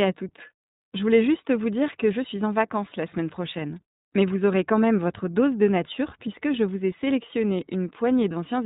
à toutes. Je voulais juste vous dire que je suis en vacances la semaine prochaine. Mais vous aurez quand même votre dose de nature puisque je vous ai sélectionné une poignée d'anciens